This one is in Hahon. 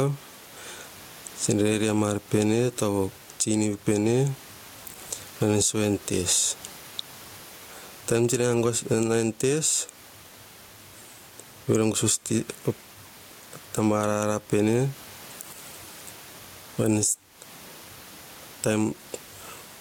tse ne reri ama ar pene. Tau o tsinini pene varene sua en tes. Taim tsene nau o en tes. Yira gu taim